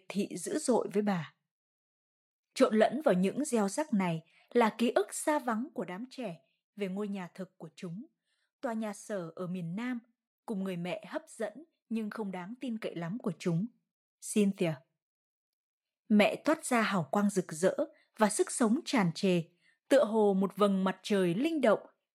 thị dữ dội với bà. Trộn lẫn vào những gieo rắc này là ký ức xa vắng của đám trẻ về ngôi nhà thực của chúng, tòa nhà sở ở miền Nam cùng người mẹ hấp dẫn nhưng không đáng tin cậy lắm của chúng, Cynthia. Mẹ toát ra hào quang rực rỡ và sức sống tràn trề, tựa hồ một vầng mặt trời linh động